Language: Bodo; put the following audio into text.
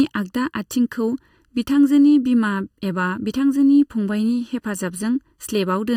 आगदा आथिंखौ बिथांजोनि बिमा एबा बिथांजोनि फंबायनि हेफाजाबजों स्लेबाव